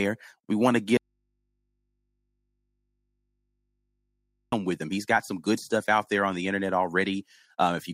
there. We want to get film with him. He's got some good stuff out there on the internet already. Uh, if you